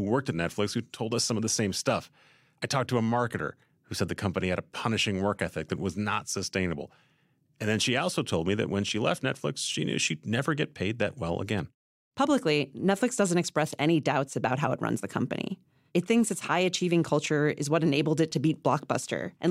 worked at Netflix who told us some of the same stuff. I talked to a marketer who said the company had a punishing work ethic that was not sustainable. And then she also told me that when she left Netflix, she knew she'd never get paid that well again. Publicly, Netflix doesn't express any doubts about how it runs the company. It thinks its high achieving culture is what enabled it to beat Blockbuster and